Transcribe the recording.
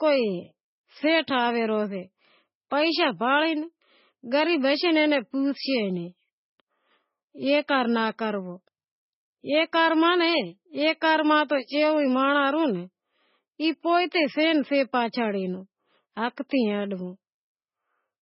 کائی سیٹھ آوے ریو شے پیشا گریب ناں پوشسے نیں، اہنکار ناں کرو، اہنکار نو جیوو بھی مانڑو اے پوئتے سے ئی سے پاچھاڑی نو حق تھی ہلو،